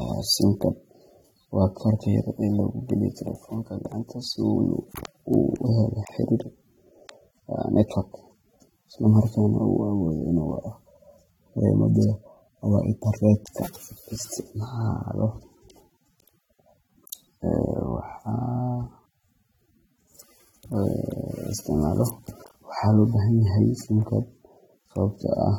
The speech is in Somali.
Sim card waa kaarka yar ee lagu geliyo taleefoonka gacanta si uu u helo xiriir network isla markaana uu u awoodo inuu waco, fariimo diro, ama internetka isticmaalo. Waxaa loo baahan yahay sim card sababtoo ah